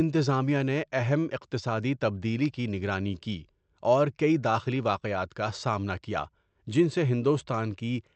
انتظامیہ نے اہم اقتصادی تبدیلی کی نگرانی کی اور کئی داخلی واقعات کا سامنا کیا جن سے ہندوستان کی